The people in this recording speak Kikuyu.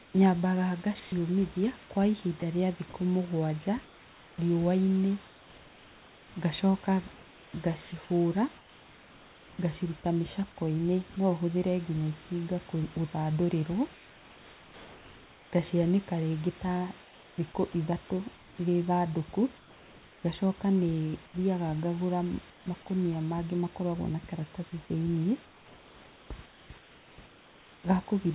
Nyambaga ngaciũmithia kwa ihinda rĩa thikũ mũgwanja riũa-inĩ ngacoka ngacihũra ngaciruta mĩcakwe-inĩ no ũhũthĩre nginya itinga gũthandũrĩrwo, ngacianĩka rĩngĩ ta thikũ ithatũ cirĩ thandũku, ngacoka ngathiĩ ngarũra makonia mangĩ makoragwo na karatathi thĩinĩ